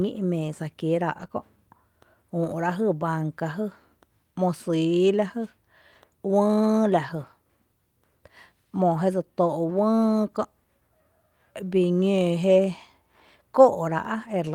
ñí’ mesa kieerá’ kö’, úu’ rá’ jý báanca jý ‘mo sýy lajy, uïï lajy, ‘mo jé dse tóo’ uïï kö’, bii ñǿǿ jé kóo’rá’ jére lɇ tǿǿ